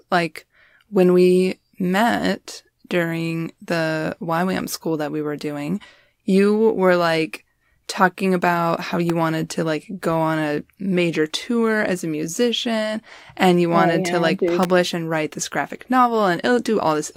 Like when we met during the YWAM school that we were doing, you were like talking about how you wanted to like go on a major tour as a musician and you oh, wanted oh, yeah, to like publish and write this graphic novel and do all this